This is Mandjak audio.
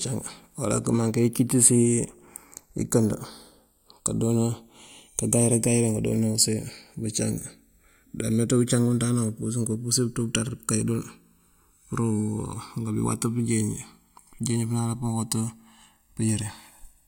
bëncang, uwala këmaŋ keecëtisi inkënd kangayël ngayëlin kandoona osi bëncang. Dí meeţ bëncangan bëmënţandana bun buncína koowusëri pënţaţ pur ukay dul pur bí ngeewat pënjeenj, pënjeenj pëmënţandana pun kawët pëyëri.